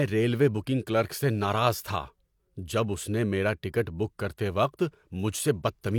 railway booking clerk سے ناراض تھا جب اس نے میرا ٹکٹ بک کرتے وقت مجھ سے بدتمیزی